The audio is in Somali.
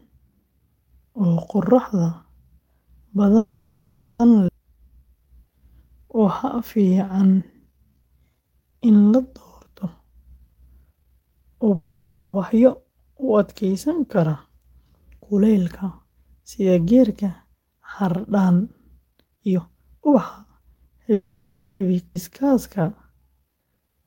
oo qorraxda badan waxaa fiican in la doorto ubaxyo u adkeysan kara kulaylka sida geedka xardhan iyo ubaxa hibiscus-ka,